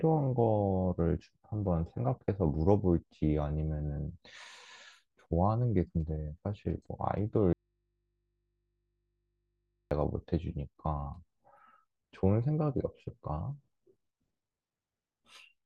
필요한 거를 주- 한번 생각해서 물어볼지 아니면은, 좋아하는 게 근데, 사실 뭐 아이돌 내가 못 해주니까, 좋은 생각이 없을까?